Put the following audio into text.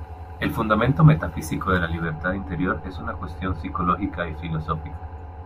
El fundamento metafísico de la libertad interior es una cuestión psicológica y filosófica.